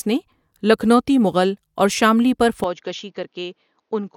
نے لکھنوتی مغل اور شاملی پر فوج کشی کرکے ان کو